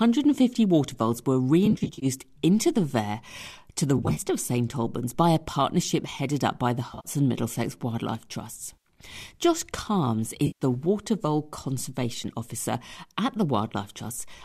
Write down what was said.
150 water voles were reintroduced into the Ver to the west of St Albans by a partnership headed up by the Herts and Middlesex Wildlife Trusts. Josh Calms is the water vole conservation officer at the Wildlife Trust,